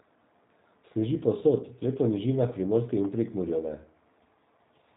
Sneži povsod, le po nižinah Primorske in v Prekmurju ne.